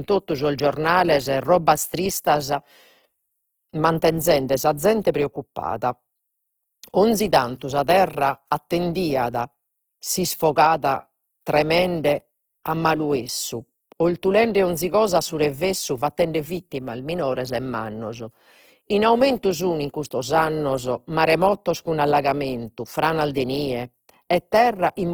totu sos giornales, robas tristas mantenzende sa zente preoccupada. 'Onzi tantu sa terra attendiat tremende a malu essu 'oltulende 'onzi cosa a su revessu, fattende vittimas minores e mannos. In aumentu sun in custos annos maremotos, cun allagamentu, franas de nie, e terra in